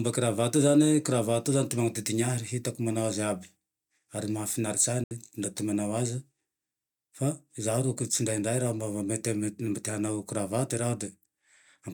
momba kravate io zane e, kravate io zane ty manodidigne ahy hitako manao aze aby. Ary mahafinaritsy ahy ty ndaty manao aze. Fa zaho ro ky tsindraindray raho mba vô mety mbo te hanao kravate raho de